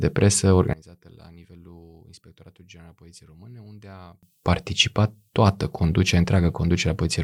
de presă organizată la nivelul Inspectoratului General al Poliției Române, unde a participat toată conducerea, întreaga conducere a poliției